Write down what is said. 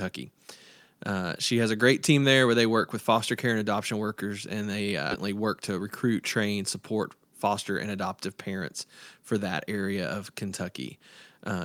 Kentucky. Uh, she has a great team there where they work with foster care and adoption workers, and they uh, diligently work to recruit, train, support foster and adoptive parents for that area of Kentucky. Uh,